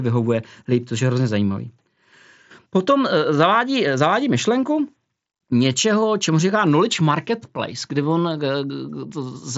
vyhovuje líp, což je hrozně zajímavý. Potom eh, zavádí, zavádí myšlenku, něčeho, čemu říká knowledge marketplace, kdy on eh,